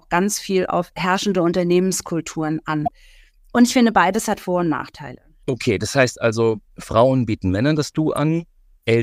auch ganz viel auf herrschende Unternehmenskulturen an. Und ich finde, beides hat Vor- und Nachteile. Okay, das heißt also, Frauen bieten Männern das Du an,